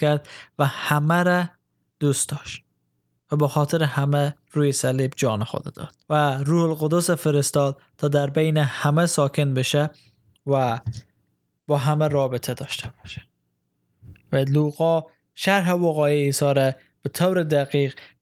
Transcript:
کرد و همه را دوست داشت و به خاطر همه روی صلیب جان خود داد و روح القدس فرستاد تا در بین همه ساکن بشه و با همه رابطه داشته باشه و لوقا شرح وقایع عیسی را به طور دقیق